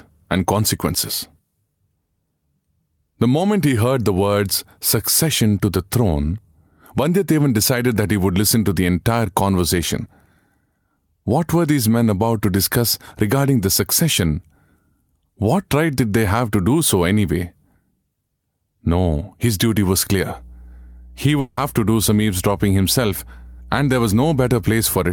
and Consequences. The moment he heard the words succession to the throne, Vandyatevan decided that he would listen to the entire conversation. What were these men about to discuss regarding the succession? What right did they have to do so anyway? No, his duty was clear. He have to do some eavesdropping himself, and there was no better place for it than